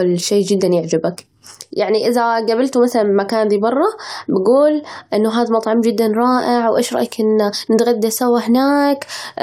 شي جداً يعجبك، يعني إذا جابلته مثلاً بالمكان ذي برا، بجول إنه هذا مطعم جداً رائع، وإيش رأيك نتغدى سوا هناك،